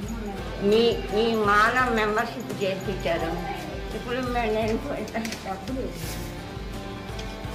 మీ మీ మాల membership చేసి ఇచ్చారు ఇప్పుడు నేను పోయేటప్పుడు